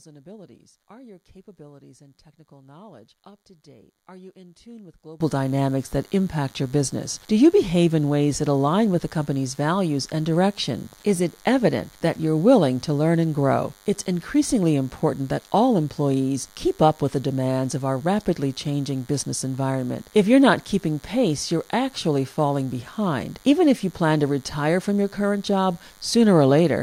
and abilities? Are your capabilities and technical knowledge up to date? Are you in tune with global dynamics that impact your business? Do you behave in ways that align? with the company's values and direction? Is it evident that you're willing to learn and grow? It's increasingly important that all employees keep up with the demands of our rapidly changing business environment. If you're not keeping pace, you're actually falling behind. Even if you plan to retire from your current job sooner or later,